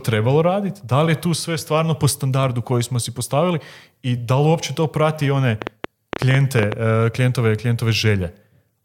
trebalo raditi, da li je tu sve stvarno po standardu koji smo si postavili i da li uopće to prati one klijente, eh, klijentove, klijentove želje.